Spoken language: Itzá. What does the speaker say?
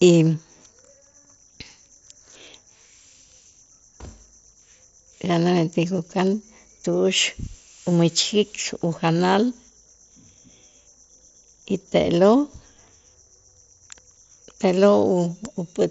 y tan umentik kukan tu'ux umächik ujanal y te'lo'- te'lo' u- u-